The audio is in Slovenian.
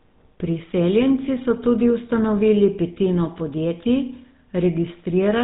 Priseljenci so tudi ustanovili petino podjetij, registriranih